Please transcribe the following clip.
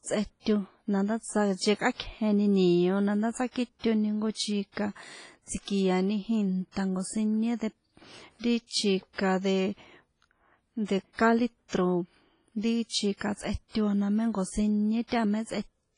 tsꞌeto na ndá tsa nchekꞌákjeni nio na ndá tsákitoni jnko chika tsi̱kia̱ni jinta nko̱siñe de ti chika de de kán lítro̱ ri chika tsꞌeto a na mé nko̱siñe taha mé